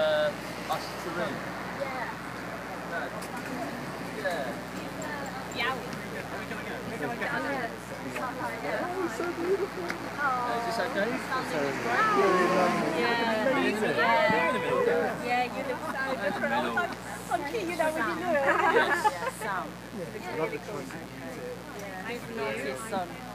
uh, us to them? Yeah. Yeah. Yeah. Yeah. can can yeah. Yeah. Yeah. Yeah. You look I'm Okay, you know what you do. Yeah, Sam. Yeah. Yeah. Love Yeah. son.